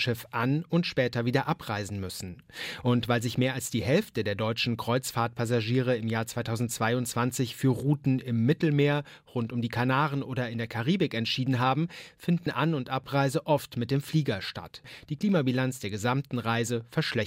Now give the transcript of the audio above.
Schiff an und später wieder abreisen müssen. Und weil sich mehr als die Hälfte der deutschen Kreuzfahrtpassagiere im Jahr 2022 für Routen im Mittelmeer, rund um die Kanaren oder in der Karibik entschieden haben, finden An- und Abreise oft mit dem Flieger statt. Die Klimabilanz der gesamten Reise verschlechtert